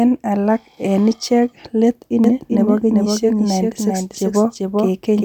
Eng alak eng ichek let ini ne bo kenyisiek 96 che bo kekeny.